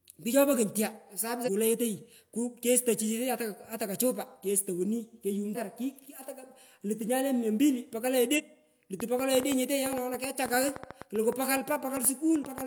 pich chopokony ya kwa sapu kula yeteyi ku kesutoi chechetechu ata ko chupa kesutoi woni iyumto wechara lutu nyule mia mkili pakalai odeny ilutu pakalai odeny odeny yee ona kechakai kuku pakali suku pakal